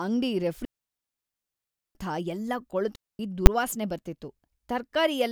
ಅಂಗ್ಡಿ ಎಲ್ಲ ಕೊಳ್ತ್‌ ದುರ್ವಾಸ್ನೆ ಬರ್ತಿತ್ತು.. ತರ್ಕಾರಿ